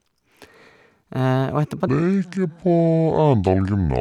Og etterpå det gikk jeg på Arendal